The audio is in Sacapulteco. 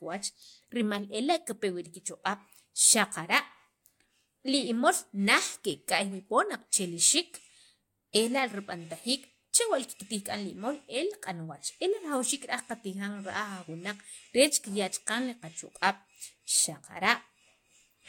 kiwach rimal ela' kipe wii' kichoq'ab' xaqara' li imol naj keka'y wii' poon aqache' li xiik ela' rib'antajiik chewa' kiktij k'an li imol el q'anwach ela' rajawxiik qatijan ra'aj aj wunaq reech re kirya' qachoq'a'b xaqara'